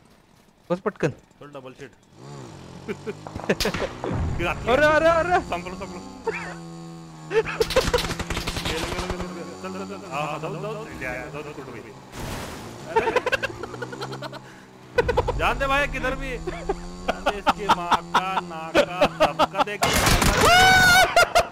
बस पटकन चल डबल शीट अरे अरे अरे संपलं संपलं चल चल चल हा हा जाऊ जाऊ द्यायला जाऊ दे कुठं बी जान दे भाई किधर भी इसके माँ का नाका सबका देख